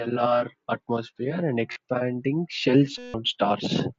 stellar atmosphere and expanding shells around stars.